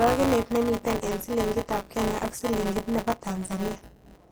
karogenet ne miten eng' silingiitap kenya ak silingiit ne bo tanzania